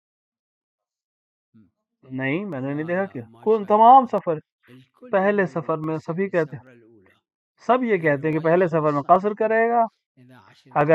نہیں میں نے نہیں دیکھا کیا ہاں، کون تمام سفر پہلے سفر میں سبھی کہتے ہیں سب یہ کہتے ہیں کہ پہلے سفر میں قصر کرے گا اگر